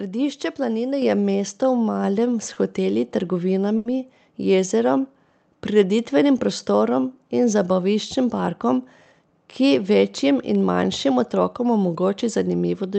Središče planine je mesto v malem s hoteli, trgovinami, jezerom, prireditvenim prostorom in zabaviščnim parkom, ki večjim in manjšim otrokom omogoči zanimivo